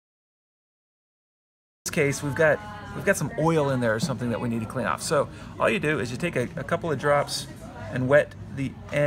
case we've got we've got some oil in there or something that we need to clean off. So all you do is you take a, a couple of drops and wet the